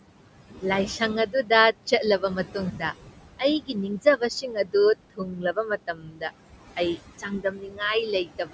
ꯂꯥꯏꯁꯪ ꯑꯗꯨꯗ ꯆꯠꯂꯕ ꯃꯇꯨꯡꯗ ꯑꯩꯒꯤ ꯅꯤꯡꯖꯕꯁꯤꯡ ꯑꯗꯨ ꯊꯨꯡꯂꯕ ꯃꯇꯝꯗ ꯑꯩ ꯆꯥꯡꯗꯝꯅꯉꯥꯏ ꯂꯩꯇꯕ